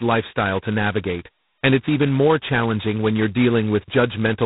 lifestyle to navigate, and it's even more challenging when you're dealing with judgmental